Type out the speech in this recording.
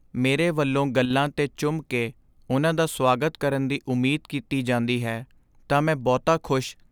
ਮੇਰੇ ਵੱਲੋਂ ਗੱਲ੍ਹਾਂ 'ਤੇ ਚੁੰਮ ਕੇ ਉਨ੍ਹਾਂ ਦਾ ਸਵਾਗਤ ਕਰਨ ਦੀ ਉਮੀਦ ਕੀਤੀ ਜਾਂਦੀ ਹੈ ਤਾਂ ਮੈਂ ਬਹੁਤਾ ਖੁਸ਼